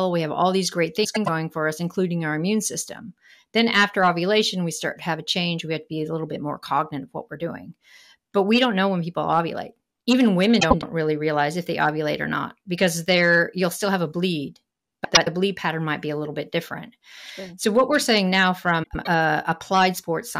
we have all these great things going for us, including our immune system. Then after ovulation, we start to have a change. We have to be a little bit more cognizant of what we're doing. But we don't know when people ovulate even women don't really realize if they ovulate or not because they're you'll still have a bleed but the bleed pattern might be a little bit different so what we're saying now from a applied sports